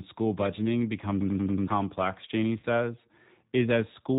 school budgeting becomes complex, Janie says, is as schools